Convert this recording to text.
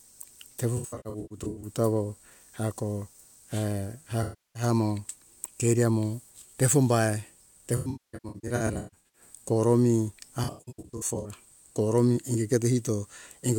teufa ra wuwuto wuwutoro hako hakoe hamo keri amo tefo bai tefo bare mo miraira koromi aumbuto fora koromi inigeto ito ingo